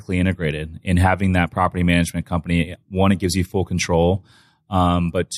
integrated and having that property management company. One, it gives you full control. Um, but